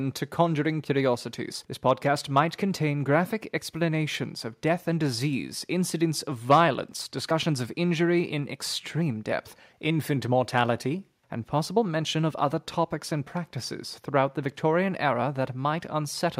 in to Conjuring Curiosities. This podcast might contain graphic explanations of death and disease, incidents of violence, discussions of injury in extreme depth, infant mortality, and possible mention of other topics and practices throughout the Victorian era that might unsettle,